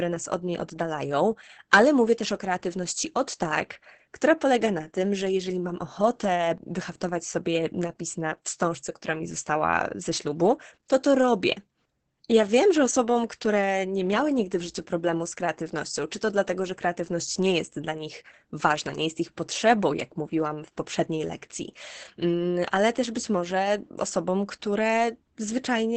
nas od niej oddalają, ale mówię też o kreatywności od tak, która polega na tym, że jeżeli mam ochotę wyhaftować sobie napis na wstążce, która mi została ze ślubu, to to robię. Ja wiem, że osobom, które nie miały nigdy w życiu problemu z kreatywnością, czy to dlatego, że kreatywność nie jest dla nich ważna, nie jest ich potrzebą, jak mówiłam w poprzedniej lekcji, mm, ale też być może osobom, które zwyczajnie